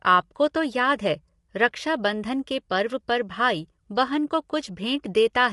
आपको तो याद है, रक्षाबंधन के पर्व पर भाई, बहन को कुछ भेंट देता